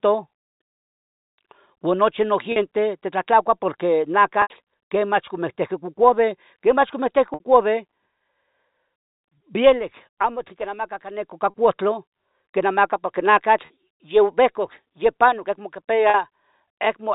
Uo nohi nogienteh titlahtlacuah porque nacatl quemach comictiqueh cocoveh, quemach comictiqueh, cuapoveh vielic amo tlen conamacah cah cohtlah quinamacah porque nacatl yovehcoc, yopanoc, acmo quipeya, acmo